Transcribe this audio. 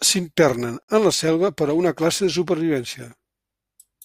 s'internen en la selva per a una classe de supervivència.